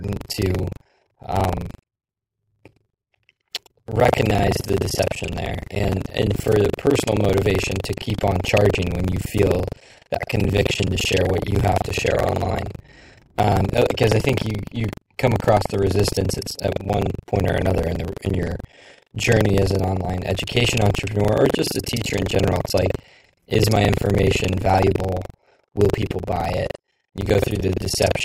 to um, recognize the deception there and and for the personal motivation to keep on charging when you feel that conviction to share what you have to share online because um, uh, I think you you come across the resistance it's at one point or another in the in your journey as an online education entrepreneur or just a teacher in general it's like is my information valuable will people buy it you go through the deception